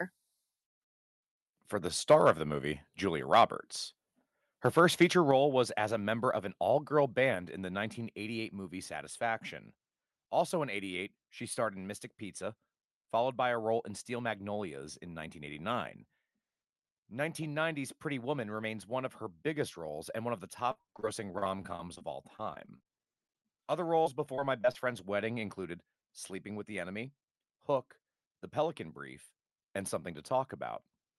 For the star of the movie, Julia Roberts. Her first feature role was as a member of an all girl band in the 1988 movie Satisfaction. Also in 88, she starred in Mystic Pizza, followed by a role in Steel Magnolias in 1989 1990's Pretty Woman remains one of her biggest roles and one of the top grossing rom coms of all time. Other roles before My Best Friend's Wedding included Sleeping with the Enemy, Hook, The Pelican Brief, and Something to Talk About.